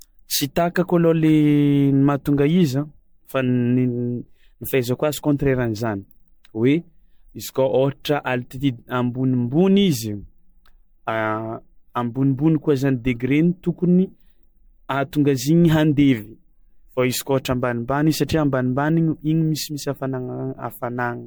Tsy takako alôha le mahatonga izy fa ny ny fahaizako azy contraire an'zany hoe izy kôa ôhatra altitude ambonimbony izy, ambonimbony koa zany degreny tokony ahatonga izy igny handevy fao izy kôa ôhatra ambanimbany izy satria ambamnimbany igny igny misimisy hafanagna hafanagna